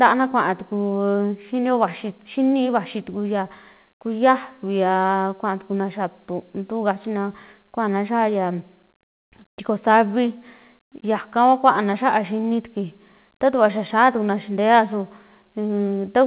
chintaana kuaa tukuu, xinio vaxii xini vaxii tukuya ku yajiva, kuaa tukuna xa'a tuntu kachina, kuana xa'a ya tikosavi yakava kuaana xa'a xinitukui, ta tuva xaa xiatukuna ya nteea su nmm ta